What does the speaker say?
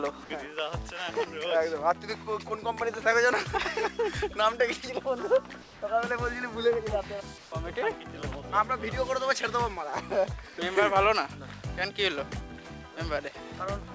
একদম আর তুমি কোন কোম্পানিতে থাকো জানো নামটা কি ছিল বন্ধু সকালবেলা বলছিলি ভুলে গেছি কমিটি আমরা ভিডিও করে দেবো ছেড়ে দেবো মারা মেম্বার ভালো না কেন কি হলো মেম্বারে কারণ